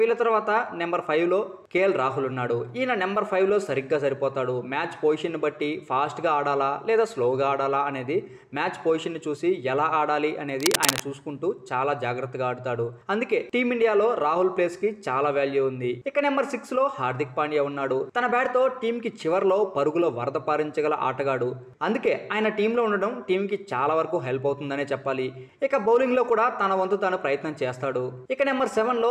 వీళ్ళ తర్వాత నెంబర్ ఫైవ్లో కేఎల్ రాహుల్ ఉన్నాడు ఈయన నెంబర్ ఫైవ్లో సరిగ్గా సరిపోతాడు మ్యాచ్ పొజిషన్ని బట్టి ఫాస్ట్గా ఆడాలా లేదా స్లోగా ఆడాలా అనేది మ్యాచ్ పొజిషన్ని చూసి ఎలా ఆడాలి అనేది ఆయన చూసుకుంటూ చాలా జాగ్రత్తగా ఆడుతాడు అందుకే టీమిండియాలో రాహుల్ ప్లేస్కి చాలా వాల్యూ ఉంది ఇక నెంబర్ సిక్స్లో హార్దిక్ పాండ్యా ఉన్నాడు తన బ్యాట్తో టీంకి చివరిలో పరుగులో వరద పారించగల ఆటగాడు అందుకే ఆయన టీంలో ఉండడం టీంకి చాలా వరకు హెల్ప్ అవుతుందనే చెప్పాలి ఇక బౌలింగ్లో కూడా తన వంతు తాను ప్రయత్నం చేస్తాడు ఇక నెంబర్ సెవెన్ లో